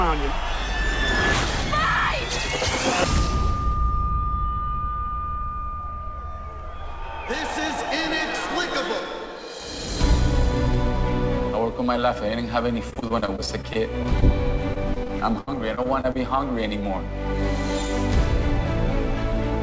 around you. This is inexplicable. I work all my life. I didn't have any food when I was a kid. I'm hungry. I don't want to be hungry anymore.